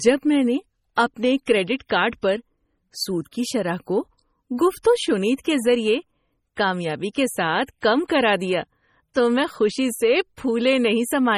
جب میں نے اپنے کریڈٹ کارڈ پر سود کی شرح کو گفت و شنید کے ذریعے کامیابی کے ساتھ کم کرا دیا تو میں خوشی سے پھولے نہیں سمایا۔